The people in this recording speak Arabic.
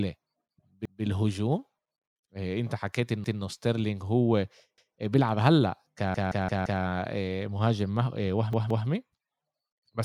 بالهجوم انت حكيت انه ستيرلينج هو بيلعب هلا كمهاجم وهمي بس